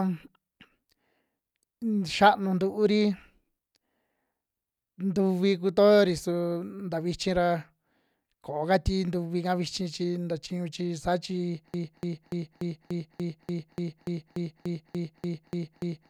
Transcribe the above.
xianuu ntuuri ntuvi kutoori su nta vichi ra ko'o ka tii ntuvi'ka vichi chi nta chiñu chi saa chi